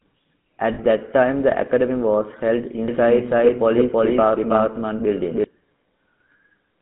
At that time the academy was held inside the police department's building.